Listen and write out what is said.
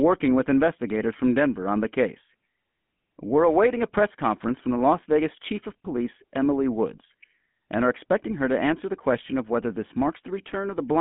working with investigators from Denver on the case. We're awaiting a press conference from the Las Vegas Chief of Police, Emily Woods, and are expecting her to answer the question of whether this marks the return of the blind